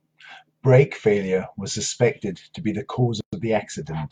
Brake failure was suspected to be the cause of the accident.